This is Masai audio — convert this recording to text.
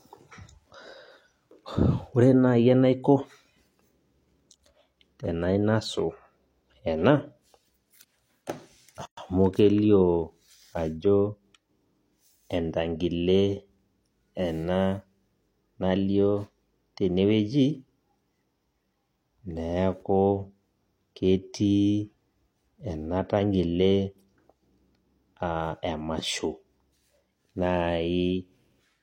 Ore naaji enaiko tenainosu enaamu kelio ajo entankile ena nalioo tene wueji neaku ketii ena tankile emasho naaji